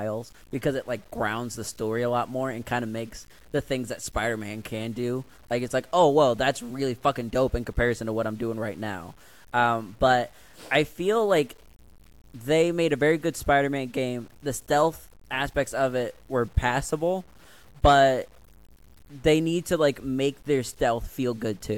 Miles because it like grounds the story a lot more and kind of makes the things that Spider-Man can do. Like it's like, "Oh, well, that's really fucking dope in comparison to what I'm doing right now." Um, but I feel like they made a very good Spider-Man game. The stealth aspects of it were passable, but they need to like make their stealth feel good